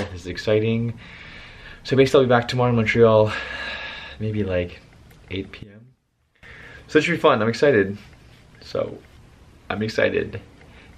This is exciting. So basically I'll be back tomorrow in Montreal, maybe like 8 p.m. So this should be fun. I'm excited. So I'm excited.